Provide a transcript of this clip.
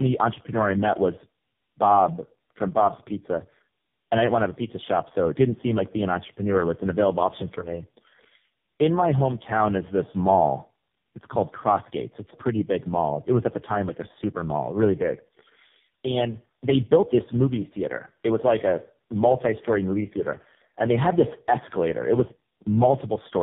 only entrepreneur I met was Bob from Bob's Pizza. And I didn't want to have a pizza shop, so it didn't seem like being an entrepreneur was an available option for me in my hometown is this mall. It's called Crossgates. It's a pretty big mall. It was at the time like a super mall, really big. And they built this movie theater. It was like a multi story movie theater. And they had this escalator. It was multiple stories.